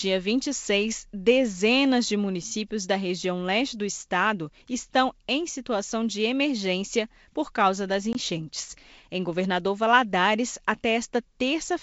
dia 26, dezenas de municípios da região leste do estado estão em situação de emergência por causa das enchentes. Em Governador Valadares, até esta terça-feira,